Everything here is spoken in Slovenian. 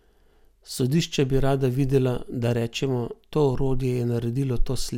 Sodišča bi rada videla, da rečemo, to orodje je naredilo to